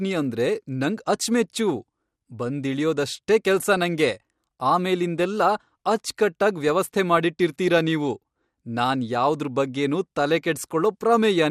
ಅಂದ್ರೆ ನಂಗ್ ಅಚ್ಚ್ಮೆಚ್ಚು. ಬಂದಿಳಿಯೋದಷ್ಟೇ ಕೆಲ್ಸ ನಂಗೆ. ಆಮೇಲಿಂದೆಲ್ಲ ಅಚ್ಕಟ್ಟಾಗ್ ವ್ಯವಸ್ಥೆ ಮಾಡ್ಬಿಟಿರ್ತೀರ ನೀವು.. ನಾನ್ ಯಾವ್ದ್ರ್ ಬಗ್ಗೆನೂ ತಲೆಕೆಡ್ಸ್ಕೊಳೋ ಪ್ರಮೇಯನೇ